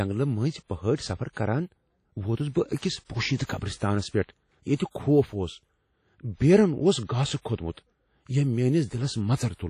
جنگلہٕ منزۍ پہٲڈی سفر كران ووتٗس بہٕ اكِس پوشیدہ قبرِستانس پیٹھ ییتہِ خوف اوس ، پیرین اوس گاسہٕ كھوتمٗت ییمۍ میٲنِس دِلس مژر تُل۔